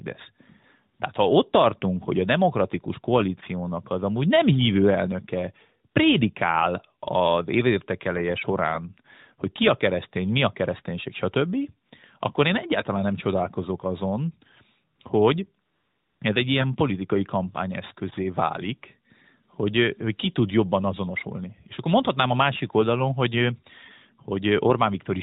Fidesz. Tehát ha ott tartunk, hogy a demokratikus koalíciónak az amúgy nem hívő elnöke prédikál az évértek eleje során, hogy ki a keresztény, mi a kereszténység, stb., akkor én egyáltalán nem csodálkozok azon, hogy ez egy ilyen politikai kampány eszközé válik, hogy, hogy ki tud jobban azonosulni. És akkor mondhatnám a másik oldalon, hogy, hogy Orbán Viktor is